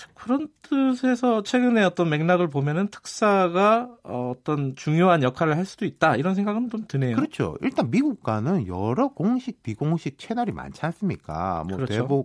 그런 뜻에서 최근에 어떤 맥락을 보면은 특사가 어, 어떤 중요한 역할을 할 수도 있다 이런 생각은 좀 드네요. 그렇죠. 일단 미국과는 여러 공식 비공식 채널이 많지 않습니까? 뭐 그렇죠. 대북